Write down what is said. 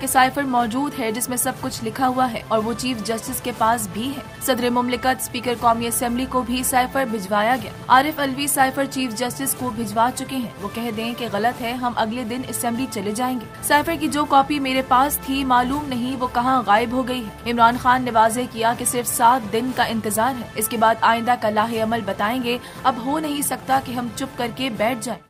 कि साइफर मौजूद है जिसमें सब कुछ लिखा हुआ है और वो चीफ जस्टिस के पास भी है सदर मुमलिकत स्पीकर कौमी असम्बली को भी साइफर भिजवाया गया Arif Alvi cipher chief justice को भिजवा चुके हैं वो कह दें कि गलत है हम अगले दिन असम्बली चले जाएंगे साइफर की जो कॉपी मेरे पास थी मालूम नहीं वो कहाँ गायब हो गयी है इमरान खान ने वाजे किया की कि सिर्फ सात दिन का इंतजार है इसके बाद आइंदा का लाहे अमल बताएंगे अब हो नहीं सकता की हम चुप करके बैठ जाए